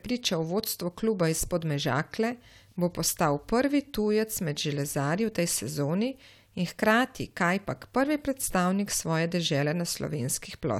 prepričal vodstvo kluba iz Podmežakle, bo postal prvi tujec med železarji v tej sezoni in hkrati kajpak prvi predstavnik svoje dežele na slovenskih